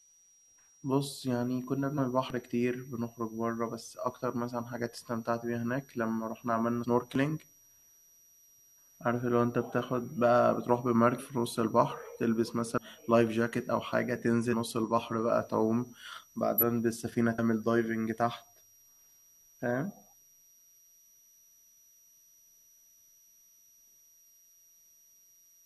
بص يعني كنا البحر كتير بنخرج بره بس أكتر مثلا حاجات استمتعت بيها هناك لما رحنا عملنا سنوركلينج عارف اللي هو انت بتاخد بقى بتروح بمركب في نص البحر تلبس مثلا لايف جاكيت او حاجة تنزل نص البحر بقى تعوم بعد مثلا بالسفينة تعمل دايفنج تحت فاهم